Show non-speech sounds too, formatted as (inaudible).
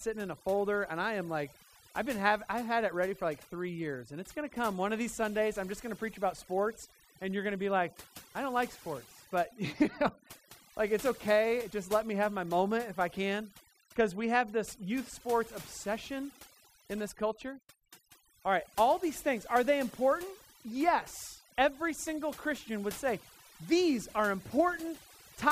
sitting in a folder, and I am like, I've been have I've had it ready for like three years, and it's going to come one of these Sundays. I'm just going to preach about sports, and you're going to be like, I don't like sports, (laughs) but you know, like it's okay. Just let me have my moment if I can, because we have this youth sports obsession in this culture. All right, all these things are they important? yes, every single Christian would say, these are important